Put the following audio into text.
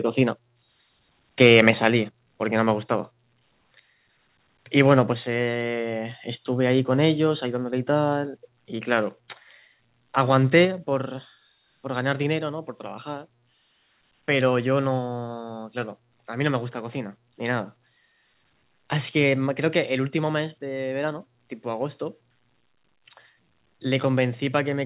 cocina, que me salí, porque no me gustaba. Y bueno, pues eh, estuve ahí con ellos, ayudándole y tal. Y claro, aguanté por, por ganar dinero, ¿no? Por trabajar. pero yo no, claro, a mí no me gusta cocina, ni nada. Así que ma- creo que el último mes de verano, tipo agosto, le convencí para que me